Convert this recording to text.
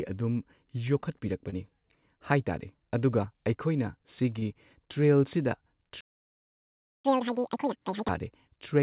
ꯑꯗꯨꯝ ꯌꯣꯛꯈꯠꯄꯤꯔꯛꯄꯅꯦ ꯍꯥꯏꯇꯥꯔꯦ ꯑꯗꯨꯒ ꯑꯩꯈꯣꯏꯅ ꯁꯤꯒꯤ ꯇ꯭ꯔꯦꯜꯁꯤꯗ ꯇ꯭ꯔꯦꯜ ꯍꯥꯏꯗꯤ ꯑꯩꯈꯣꯏꯅ ꯀꯩ ꯍꯥꯏꯇꯥꯔꯦ